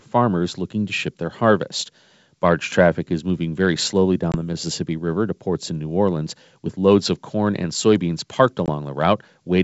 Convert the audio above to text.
farmers looking to ship their harvest. Barge traffic is moving very slowly down the Mississippi River to ports in New Orleans, with loads of corn and soybeans parked along the route, waiting